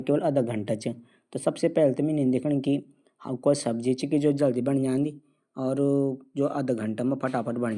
लिदा छन। घूप से खाणू मिलदू